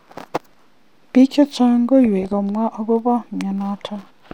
Pik che chang koywei komwa ako bo myonotok.